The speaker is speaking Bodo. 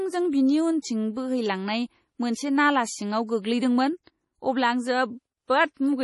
बिनि उनथिं बोहैलांनाय मोनसे नाला सिङाव गैग्लैदोंमोन, अब्ला आं जोबोद मुगैनो